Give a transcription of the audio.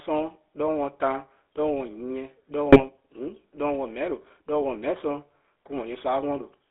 'sororn, 'doror' 'we taan, 'doror' 'we nyieh 'doror' 'we :mm', 'doror' 'we :meheh'lo:, 'doror' 'we :meheh' 'sorn, me-: no nyorsoa-a' 'we-eh :due'